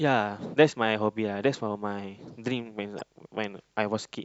yeah that's my hobby ah that's one my dream when I when I was kid